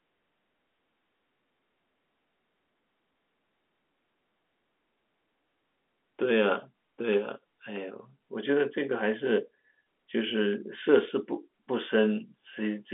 对呀，对呀，哎呦，我觉得这个还是就是涉世不不深，是这